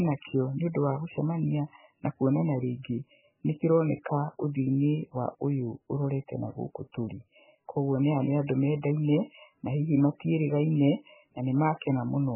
menakĩo nĩ ũndũ wa gũcemania na kuonana rĩngĩ nĩ kĩroneka ũthiũ-inĩ wa ũyũ ũrorete na gũkũ tũrĩ. Koguo nĩ aya nĩ andũ mendaine, na hihi matiĩrĩgaine, na nĩ makena mũno